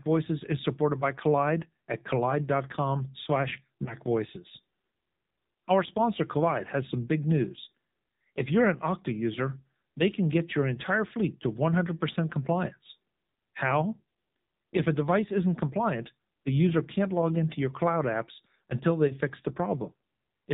Voices is supported by Kolide at kolide.com slash macvoices. Our sponsor Kolide has some big news. If you're an Okta user, they can get your entire fleet to 100% compliance. How? If a device isn't compliant, the user can't log into your cloud apps until they fix the problem.